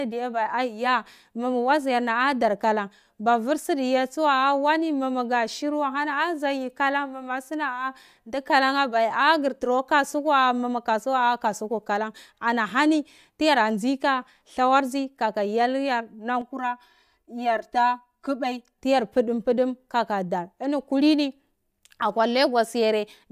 aiya mumu waziyar ni ah dorkol on da vur sadiya hani tsu wane ah zai yi kalan mumu asuna ndukdon apir ka gar tana kwa kasoka amu momu hasuku kalan ani ahani tiyara ndzai ka dlawor dzi kaka yalir yar tugoro ndai putum kaka dor ini kulni akwa lagos